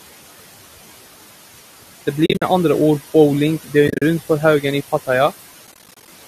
Det blir med andre ord bowling døgnet rundt for Haugen i Pattaya.